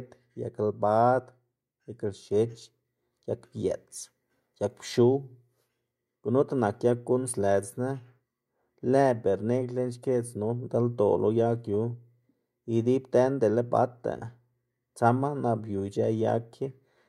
yag lbad, yag lxech, yag bieꞌts, yag pxuw. Gunuta nak yag guꞌn slëdzná lë ber neꞌg lën xkiedznu ndaldoꞌ lo yag yu, idib dën dele tsama nap yu ic̲h̲ë yag ki